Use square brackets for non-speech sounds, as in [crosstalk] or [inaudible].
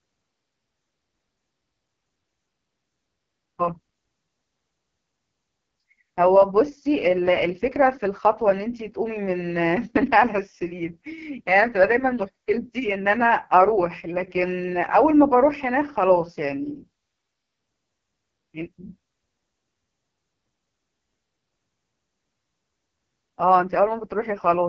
اه هو بصي ال- الفكرة في الخطوة ان انتي تقومي من [laughs] من على السرير يعني أنا بتبقى دايما مشكلتي ان انا اروح لكن اول ما بروح هناك خلاص يعني يعني اه انت اول ما بتروحي خلاص